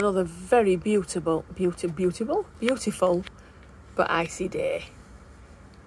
another very beautiful, beauty, beautiful, beautiful but icy day.